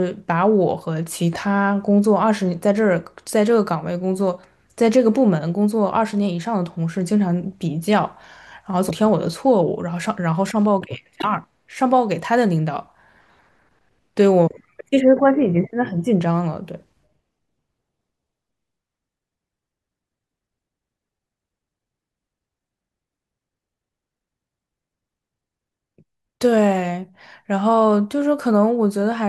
把我和其他工作二十在这儿在这个岗位工作，在这个部门工作二十年以上的同事经常比较，然后总挑我的错误，然后上然后上报给加二，上报给他的领导，对我其实关系已经现在很紧张了，对。对，然后就是可能我觉得还